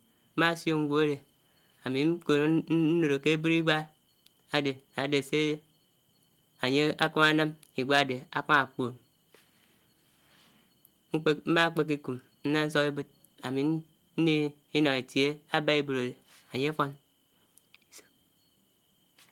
mà siò nwub ádè ami nkònò ndòdò kè ábòd iwá ádè ádè sè ányè ákámá ánám iwá ádè ámá kpòn mkpè mmà kpèkè ikum ndá nsòk ébòd ámi ndi nám itiè ábá ébòd ádè ányè fòn.